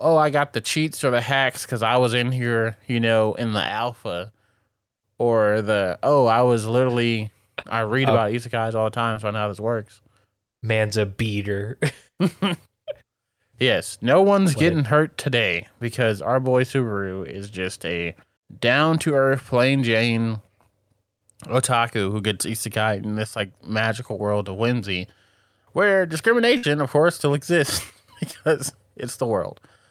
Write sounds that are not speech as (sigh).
oh i got the cheats or the hacks because i was in here you know in the alpha or the oh i was literally i read uh, about isekais all the time so i know how this works man's a beater (laughs) Yes, no one's getting hurt today because our boy Subaru is just a down to earth, plain Jane otaku who gets isekai in this like magical world of whimsy where discrimination, of course, still exists (laughs) because it's the world.